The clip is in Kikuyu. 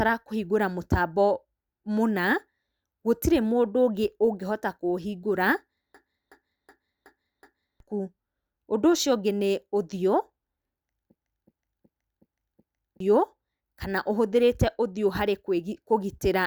kuhingũra mũtambo mũna gũtirĩ mũndũ ũngĩ ũngĩhota kũuhingũra gĩaku. Ũndũ ũcio ũngĩ nĩ ũthiũ, ũthiũ kana ũhũthĩrĩte ũthiũ harĩ